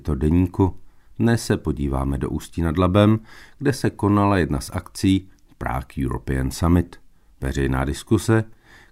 editor deníku. Dnes se podíváme do Ústí nad Labem, kde se konala jedna z akcí Prague European Summit, veřejná diskuse,